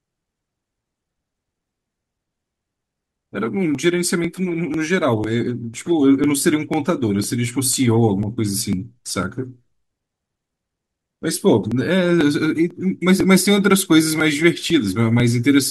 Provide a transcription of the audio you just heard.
Era um gerenciamento no, no- geral. É, tipo, eu, eu não seria um contador, eu seria, tipo, CEO, alguma coisa assim, saca? Mas, pô, é, é, é, mas, mas tem outras coisas mais divertidas, ma- mais interessantes